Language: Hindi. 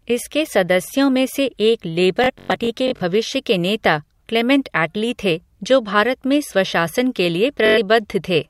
इसके सदस्यों में से एक लेबर पार्टी के भविष्य के नेता क्लेमेंट एटली थे, जो भारत में स्वशासन के लिए प्रतिबद्ध थे।